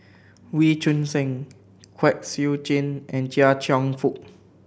Wee Choon Seng Kwek Siew Jin and Chia Cheong Fook